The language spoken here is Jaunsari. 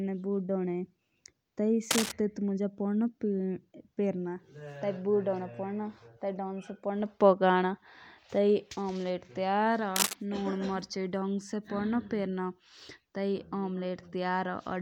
देओ या टेटके बैड ऑमलेट तया